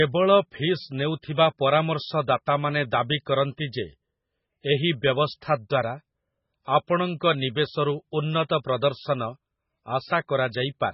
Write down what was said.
କେବଳ ଫିସ୍ ନେଉଥିବା ପରାମର୍ଶଦାତାମାନେ ଦାବି କରନ୍ତି ଯେ ଏହି ବ୍ୟବସ୍ଥା ଦ୍ୱାରା ଆପଣଙ୍କ ନିବେଶରୁ ଉନ୍ନତ ପ୍ରଦର୍ଶନ ଆଶା କରାଯାଇପାରେ